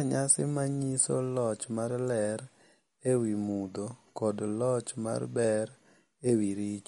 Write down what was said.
nyasi manyiso loch mar ler ewi mudho kod loch mar ber ewi richo,